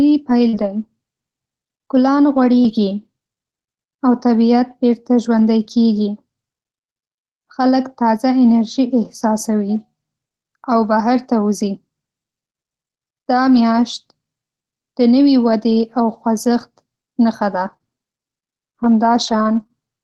پیل دی. ګلان غوړېږي، او طبیعت بېرته ژوندی کېږي. خلک تازه انرژي احساسوي او بهر ته وځي. دا میاشت د نوې ودې او خوځښت نښه ده. همدا شان